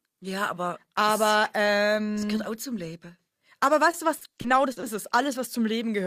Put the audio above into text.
Ja, aber. Aber. Es, ähm, das gehört auch zum Leben. Aber weißt du was? Genau das ist es. Alles, was zum Leben